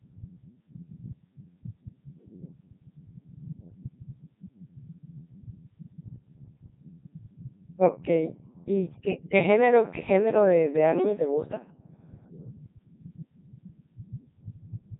Ok. ¿Y qué, qué género, qué género de, de anime te gusta?